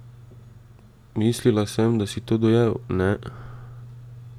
Mislila, sem, da si to dojel, ne?